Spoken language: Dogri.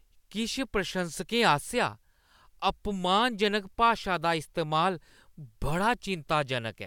किश प्रशंसकें आसेआ अपमानजनक भाशा दा इस्तेमाल बड़ा चिंताजनक